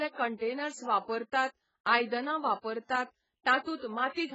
containers वापरतात, आयदनां वापरतात, तातूंत माती